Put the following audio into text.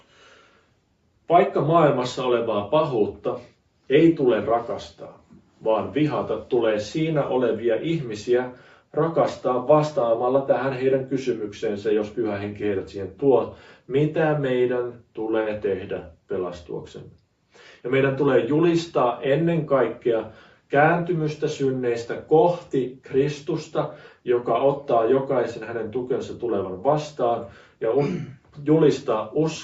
Vaikka maailmassa olevaa pahuutta ei tule rakastaa, vaan vihata tulee siinä olevia ihmisiä rakastaa vastaamalla tähän heidän kysymykseensä, jos pyhä henki heidät siihen tuo, mitä meidän tulee tehdä pelastuaksemme. Ja meidän tulee julistaa ennen kaikkea kääntymystä synneistä kohti Kristusta, joka ottaa jokaisen hänen tukensa tulevan vastaan ja julistaa